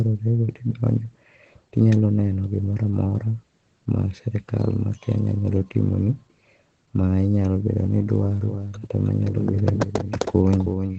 to idonjo to inyalo neno gimoro amora ma sirkal ma kenya nyalo timoni, ma inyalo bedo ka idwaro kata ma nyalo bedo ni konyi